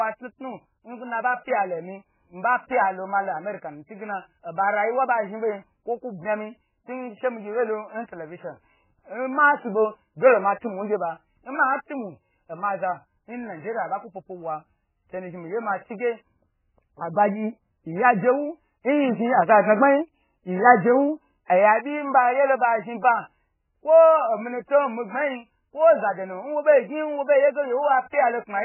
tnu tnu nna ba pyi ya lomi, mi ba pyiyalo ma lo america nun ntu ge na oba rayuwa ba zhi bo yin kwo ke gna mi tun she mi gye lo n televishon nma shibo dole ma timui ngye ba nmatimu oma za in nigeria ba ku pwo pwo bwa che nu zhi miye machige agbayi yi ya je wu nyi zhi aza dna gbayiyin yiya jewu abyi ba ye lo ba zhi ba kwo omi nu to gbmayin kwo za do nu nwo bo gyi nwobe yi gewa pyi ya lo kpya